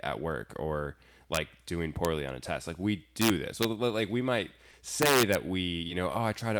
at work or like doing poorly on a test? Like, we do this. So, like, we might say that we, you know, oh, I try to